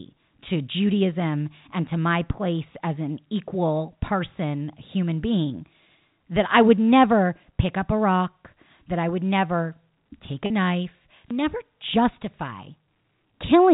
to Judaism and to my place as an equal person, human being, that I would never pick up a rock, that I would never take a knife, never justify killing,